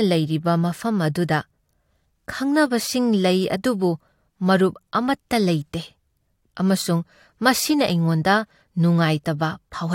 ꯂꯩꯔꯤꯕ ꯃꯐꯝ ꯑꯗꯨꯗ ꯈꯪꯅꯕꯁꯤꯡ ꯂꯩ ꯑꯗꯨꯕꯨ ꯃꯔꯨꯞ ꯑꯃꯠꯇ ꯂꯩꯇꯦ ꯑꯃꯁꯨꯡ ꯃꯁꯤꯅ ꯑꯩꯉꯣꯟꯗ ꯅꯨꯡꯉꯥꯏꯇꯕ